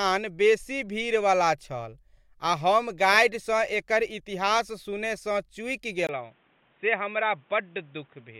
स्थान बेसी भीड़वला छल, आ हम गाइडसँ एकर इतिहास सुनयसँ चूकि गेलहुँ से हमरा बड्ड दुःख